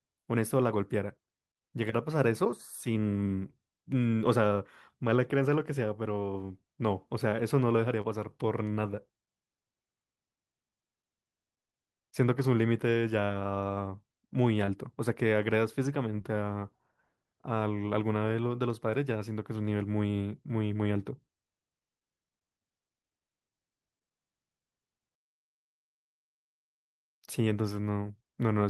un esto la golpeara. Llegar a pasar eso sin, mm, o sea, mala creencia, lo que sea, pero no, o sea, eso no lo dejaría pasar por nada. Siento que es un límite ya muy alto. O sea, que agredas físicamente a, a al- alguna de, lo- de los padres, ya siento que es un nivel muy, muy, muy alto. Sí, entonces no, no, no,